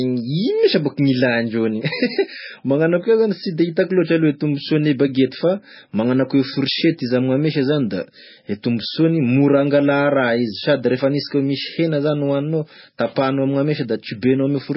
ino me sabako gn'ilàndreo an'igny magnano akô iao zany sy de hitako lôtry aloha gny tombonsoan'ny bagety fa magnano akô e forsety izy amigna mesa zany e tombonsoany mora angalà raha izy sady refa aniasika misy hena zany e hoaninao tapahanao amigna mesa da tribihanao ame